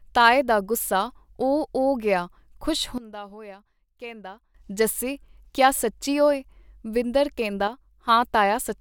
ਤਾਏ ਦਾ ਗੁੱਸਾ ਉਹ ਉਹ ਗਿਆ ਖੁਸ਼ ਹੁੰਦਾ ਹੋਇਆ ਕਹਿੰਦਾ ਜੱਸੇ ਕੀਆ ਸੱਚੀ ਓਏ .. ਵਿੰਦਰ ਕਹਿੰਦਾ ਹਾਂ ਤਾਇਆ